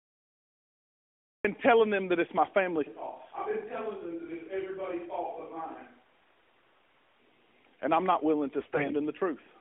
been telling them that it's my family's fault. I've been telling them that it's everybody's fault but mine. And I'm not willing to stand in the truth.